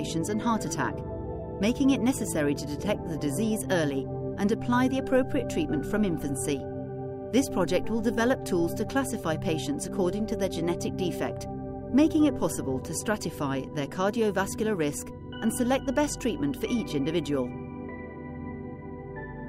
and heart attack, making it necessary to detect the disease early and apply the appropriate treatment from infancy. This project will develop tools to classify patients according to their genetic defect, making it possible to stratify their cardiovascular risk and select the best treatment for each individual.